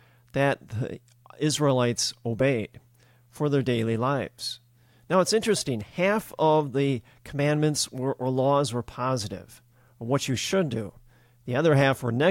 that the Israelites obeyed for their daily lives. Now it's interesting, half of the commandments were, or laws were positive, what you should do. The other half were